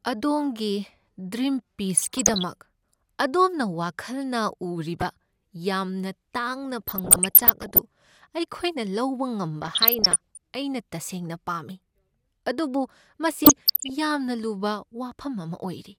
ꯑꯗꯣꯝꯒꯤ ꯗ꯭ꯔꯤꯝ ꯄꯤꯁꯀꯤꯗꯃꯛ ꯑꯗꯣꯝꯅ ꯋꯥꯈꯜꯅ ꯎꯔꯤꯕ ꯌꯥꯝꯅ ꯇꯥꯡꯅ ꯐꯪꯕ ꯃꯆꯥꯛ ꯑꯗꯨ ꯑꯩꯈꯣꯏꯅ ꯂꯧꯕ ꯉꯝꯕ ꯍꯥꯏꯅ ꯑꯩꯅ ꯇꯁꯦꯡꯅ ꯄꯥꯝꯃꯤ, ꯑꯗꯨꯕꯨ ꯃꯁꯤ ꯌꯥꯝꯅ ꯂꯨꯕ ꯋꯥꯐꯝ ꯑꯃ ꯑꯣꯏꯔꯤ꯫